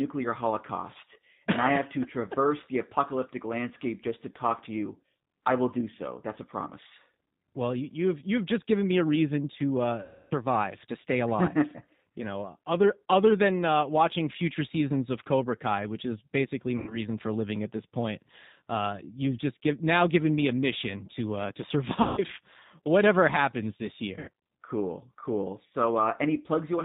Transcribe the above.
nuclear holocaust and I have to traverse the apocalyptic landscape just to talk to you. I will do so. That's a promise. Well, you, have you've just given me a reason to uh, survive, to stay alive. you know, other other than uh, watching future seasons of Cobra Kai, which is basically my reason for living at this point, uh, you've just give, now given me a mission to uh, to survive whatever happens this year. Cool, cool. So, uh, any plugs you want